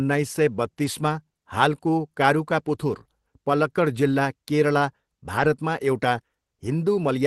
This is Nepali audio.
उन्नाइस सय बत्तिसमा हालको कारुकापुथुर, पलक्कड जिल्ला, केरला, भारतमा एउटा हिन्दू मलयाली